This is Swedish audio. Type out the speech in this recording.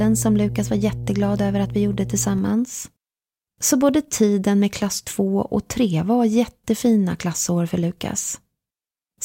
som Lukas var jätteglad över att vi gjorde tillsammans. Så både tiden med klass 2 och 3 var jättefina klassår för Lukas.